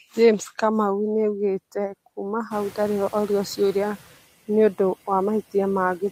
James Kamau niaugĩte kuma hau ndarĩ orio ciũria nĩũndũ wa mahĩtia mangĩ